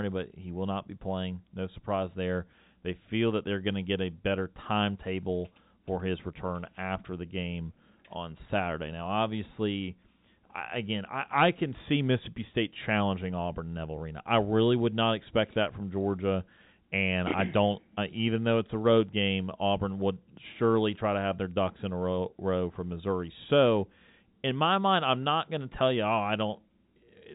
but he will not be playing. No surprise there. They feel that they're going to get a better timetable for his return after the game on Saturday. Now, obviously again, I, I can see Mississippi State challenging Auburn in Neville Arena. I really would not expect that from Georgia. And I don't, uh, even though it's a road game, Auburn would surely try to have their ducks in a row, row from Missouri. So, in my mind, I'm not going to tell you, oh, I don't, it